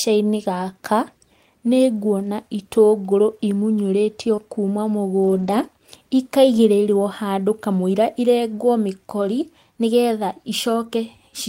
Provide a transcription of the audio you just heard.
gabica-inĩ gaka, nĩ nguona itũngũrũ imunyũrĩtio kuuma mũgũnda, ikaigĩrĩrwo handũ kamũira irengwo mĩkori, nĩgetha icoke